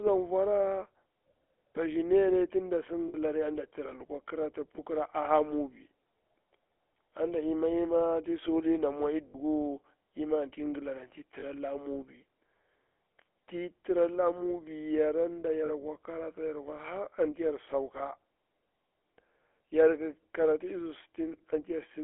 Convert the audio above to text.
nga vora, pazina yare, tin da si glari anti na lukwa kratir pukira a ha mubi, anda ima ima ti isi wuti yana mwa i duku, imi anti glari anti i tra ;la mubi, ti i tra la mubi yara nda yara kwa krata, yara kwa har anti yar sauka, yarki krata isubu sitting anti yar sifiya